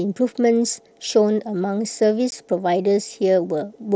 improvements shown among service providers here were worth